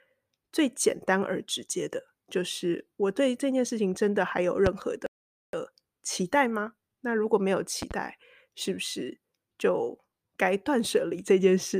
最简单而直接的，就是我对这件事情真的还有任何的期待吗？那如果没有期待，是不是就？该断舍离这件事